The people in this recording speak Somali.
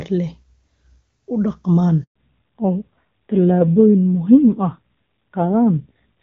leh u dhaqmaan oo tallaabooyin muhiim ah qaadaan